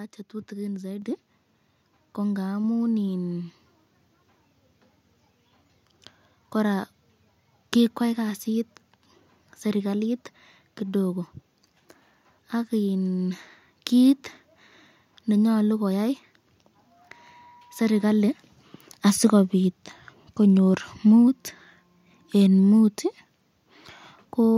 chetutikin saiti ko ngamun kikwai kasit serikalit kidoko ,ak kit nenyalu koyai serikali asikobit konyor Mut eng Mut ko